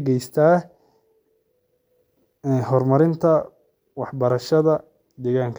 geystaa horumarinta waxbarashada deegaanka.